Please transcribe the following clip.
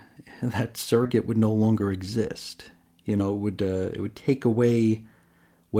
that surrogate would no longer exist. You know, it would uh, it would take away